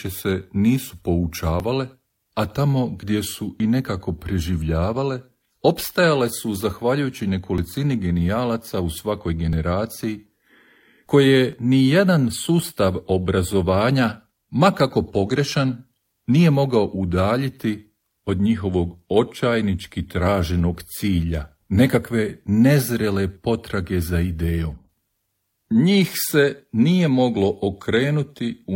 se nisu poučavale, a tamo gdje su i nekako preživljavale, opstajale su zahvaljujući nekolicini genijalaca u svakoj generaciji koje ni jedan sustav obrazovanja, makako pogrešan, nije mogao udaljiti od njihovog očajnički traženog cilja, nekakve nezrele potrage za idejom. Njih se nije moglo okrenuti u